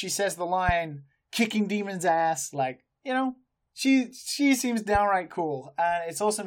says the line "kicking demons ass," like you know she she seems downright cool, and uh, it's awesome